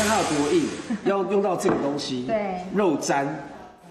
看它有多硬，要用到这个东西。对。肉粘。